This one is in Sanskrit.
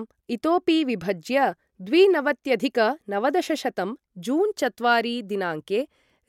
इतोपि विभज्य द्विनवत्यधिक नवदशशतं जून् चत्वारि दिनाङ्के